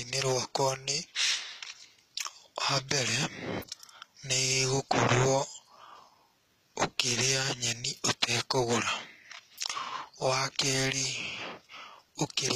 rwakwa nĩ, wa mbere, nĩ gũkorwo ũkĩrĩa nyeni ũtekũgũra, wa kerĩ, ũkĩrĩma